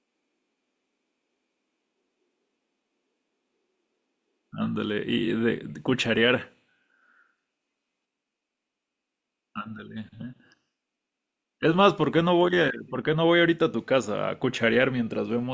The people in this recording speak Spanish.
Ándale, y de, de cucharear. Ándale. ajá. Es más, ¿por qué no voy a, por qué no voy ahorita a tu casa a cucharear mientras vemos